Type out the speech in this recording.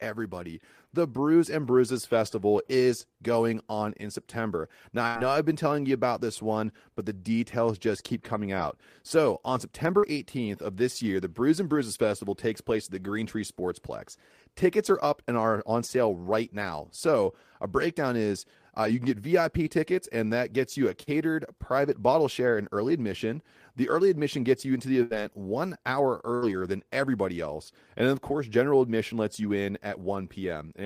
everybody the Brews and Bruises Festival is going on in September. Now, I know I've been telling you about this one, but the details just keep coming out. So, on September 18th of this year, the Brews and Bruises Festival takes place at the Green Tree Sportsplex. Tickets are up and are on sale right now. So, a breakdown is uh, you can get VIP tickets, and that gets you a catered private bottle share and early admission. The early admission gets you into the event one hour earlier than everybody else. And then, of course, general admission lets you in at 1 p.m. And